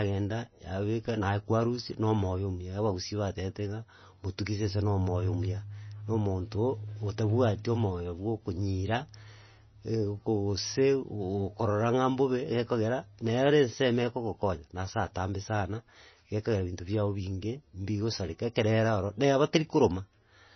yagenda yabeka naye kwarusia na omoyo omuya, abagusii batebete ng'a motugi sese na omoyo omuya, na omonto otabwati omoyo bwa okonyiira gooose, gogokorora ng'a mbobe, gekogera nere ensemo ekogokonya, na ase atambe sana, gekogera binto biago binge mbigosareka ekero ero ororo neba terikoroma,